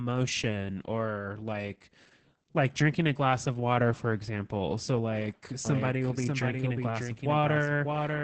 emotion or like like drinking a glass of water, for example. So, like, somebody will be drinking a glass of water